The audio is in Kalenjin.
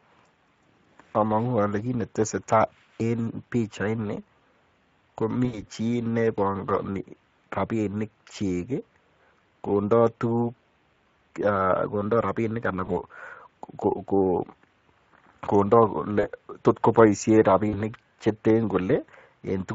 Amang'u ale kii ne tesetai en pichait ni, komi chi ne pangani rabinik chiik, kondoi tuguk, kondoi rabinik anan um kondoi kole tot koboisien rabinik che ten kole, en